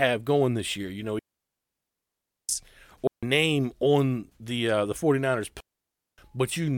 have going this year. You know, or name on the uh, the 49ers but you